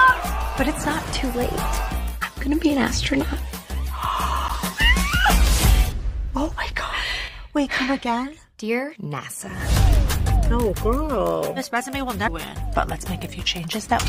call! But it's not too late. I'm gonna be an astronaut. Wait, come again? Dear NASA. No, girl. This resume will never you in, but let's make a few changes that